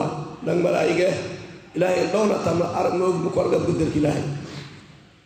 dhang malaaige ilaahay indhowna tama maog muku argad ilaahay